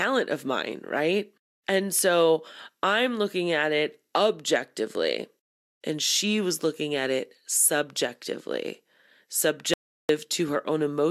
talent of mine, right? And so I'm looking at it objectively. And she was looking at it subjectively subjective to her own